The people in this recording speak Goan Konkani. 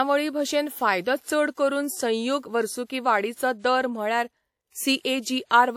येणावळीभशेन फायदो चड करून संयुग वर्सुकी वाडीचो दर म्हळ्यार सीएजीआर